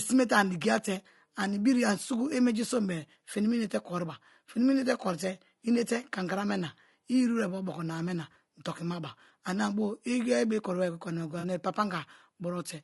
simete ani digiyate ani biri ani suku i menji so be-e fini me inete koriba, fini me inete korite inete kangara me na i iri-were oboko nama me na dokima ba. ane ani bo iyeri be keri wene kori nama goye-goye ane pape anga buro te,